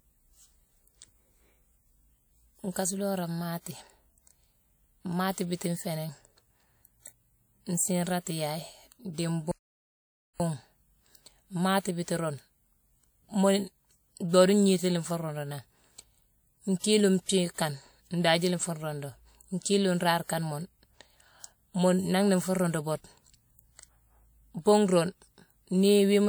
Nkaasulora mmaati, mmaati biiti nféé ningh, nsiiratiyaye, dii mbungh. Maati biiti ruune, mune doode ngniti nfuu ruundu nangh. Nkiili nthiigh kane, ndaajii la nfuu ruundu. Nkiili nraare kane mune mune nanghna nfuu ruundu boode. Mbungh rune, nii wiima